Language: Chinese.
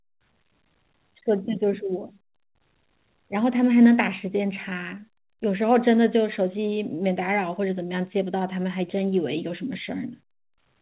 说这就是我。然后他们还能打时间差，有时候真的就手机免打扰或者怎么样接不到，他们还真以为有什么事儿呢。